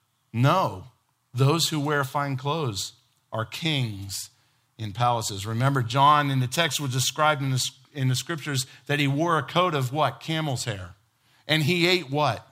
No, those who wear fine clothes are kings in palaces. Remember, John in the text was described in the, in the scriptures that he wore a coat of what? Camel's hair. And he ate what?